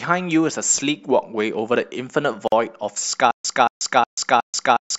behind you is a sleek walkway over the infinite void of sky